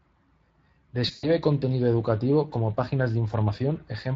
Describe contenido educativo como páginas de información,